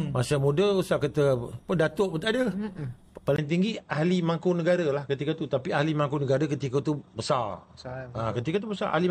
masa muda usah kata apa datuk pun tak ada mm paling tinggi ahli mangku negara lah ketika tu tapi ahli mangku negara ketika tu besar, besar eh. ha, ketika tu besar ahli